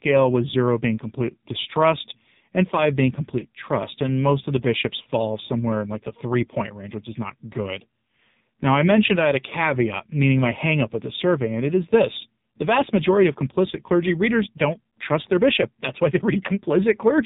scale, with 0 being complete distrust and 5 being complete trust, and most of the bishops fall somewhere in like the 3 point range, which is not good. Now, I mentioned I had a caveat, meaning my hang-up with the survey, and it is this. The vast majority of complicit clergy readers don't trust their bishop. That's why they read complicit clergy.